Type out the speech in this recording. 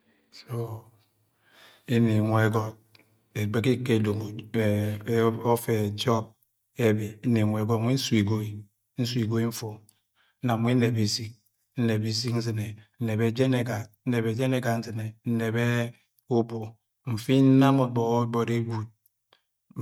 So, nni nwa ẹgọt ẹgbẹghẹ ikọ edomoni. Domo ga ofe jọp ẹbi nni nwa ẹgọt nwi nsu igọi. Nsu igoi nfu, nam nwa nnebẹ isɨg, nnẹbẹ isɨg nzɨnẹ, nnẹbẹ jẹn ẹgat. Nnẹbẹ jẹn ẹgat nzɨne, nnẹbẹ ubu. Nfi nna mọ gbọgbọri gwud,